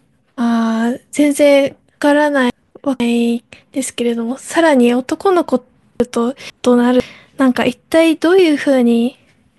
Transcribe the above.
ああ、全然わからないですけれども、さらに男の子となると、なんか一体どういうふうに